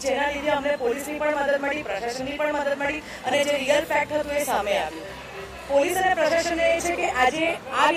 જેના લીધે અમને પોલીસની પણ મદદ મળી પ્રશાસનની પણ મદદ મળી અને જે રિયલ ફેક્ટ હતું એ સામે આવ્યું પોલીસ અને પ્રશાસનને એ છે કે આજે આ